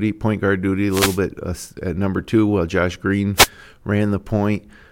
point guard duty, a little bit uh, at number two while Josh Green ran the point.